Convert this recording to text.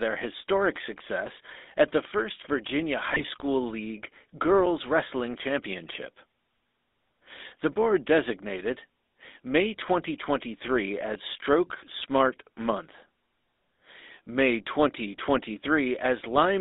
their historic success at the first Virginia High School League Girls Wrestling Championship. The board designated May 2023 as Stroke Smart Month, May 2023 as Lyme